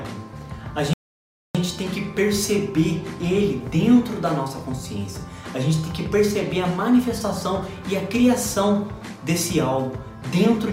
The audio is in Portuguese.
a gente tem que perceber ele dentro da nossa consciência a gente tem que perceber a manifestação e a criação desse algo dentro